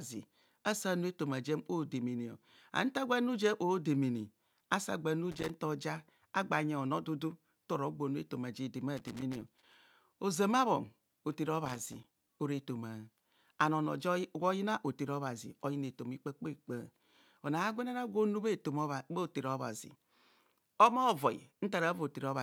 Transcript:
obhazi asa nu etoma jem odemene an ntagwo anu je odemene asaagba nujento ja agbava ono dudu ntoro gbonu etoma je demademene ozama bhon hotere obhazi ora etoma an onor gwo yina hktere obhazi, oyina etoma ikpakpai kpa ono agwenana gwo nu bha hotere obhazi omovoi ntara va hotere